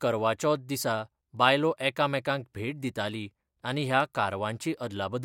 करवा चौथ दिसा बायलो एकामेकांक भेट दिताली आनी ह्या कारवांची अदलाबदल